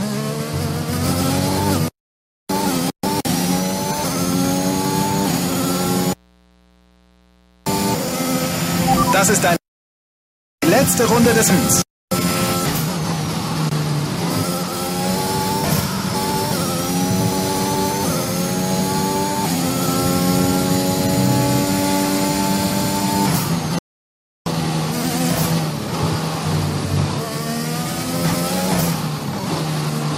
ist eine letzte Runde des Hüts.